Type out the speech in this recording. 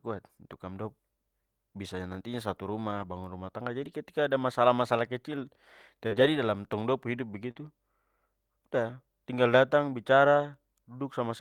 untuk kam dua nanti bisa satu rumah, bangun rumah tangga, jadi, ketika ada masalah-masalah kecil terjadi dalam tong dua pu hidup begitu, sudah tinggal datang bicara, duduk